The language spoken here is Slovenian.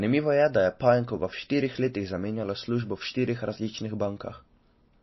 Zanimivo je, da je Pajenkova v štirih letih zamenjala službo v štirih različnih bankah.